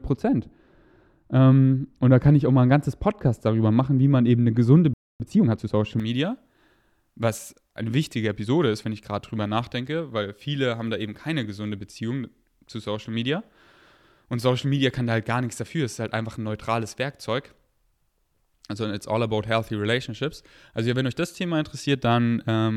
Prozent. Ähm, und da kann ich auch mal ein ganzes Podcast darüber machen, wie man eben eine gesunde Beziehung hat zu Social Media, was eine wichtige Episode ist, wenn ich gerade drüber nachdenke, weil viele haben da eben keine gesunde Beziehung zu Social Media. Und Social Media kann da halt gar nichts dafür. Es ist halt einfach ein neutrales Werkzeug. Also it's all about healthy relationships. Also ja, wenn euch das Thema interessiert, dann ähm,